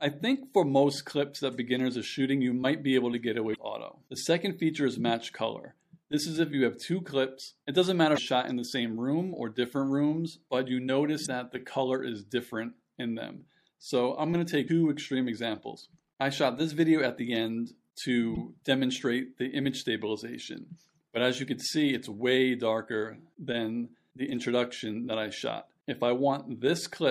I think for most clips that beginners are shooting, you might be able to get away auto. The second feature is match color. This is if you have two clips. It doesn't matter shot in the same room or different rooms, but you notice that the color is different in them. So I'm gonna take two extreme examples. I shot this video at the end to demonstrate the image stabilization. But as you can see, it's way darker than the introduction that I shot. If I want this clip